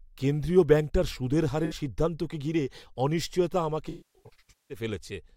কেন্দ্রীয় ব্যাঙ্কটার সুদের হারের সিদ্ধান্তকে ঘিরে অনিশ্চয়তা আমাকে একটু অস্বস্তিতে ফেলেছে।